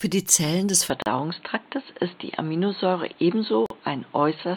Für die Zellen des Verdauungstraktes ist die Aminosäure ebenso ein äußerst